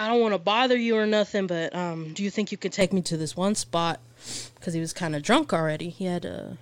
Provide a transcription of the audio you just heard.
I don't want to bother you or nothing, but um, do you think you could take me to this one spot? Because he was kind of drunk already. He had uh,